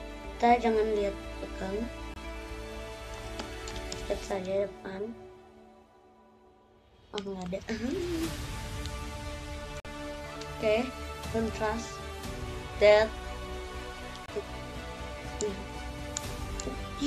Kita jangan lihat pegang. Lihat saja depan. Oh nggak ada. Oke, okay. don't trust that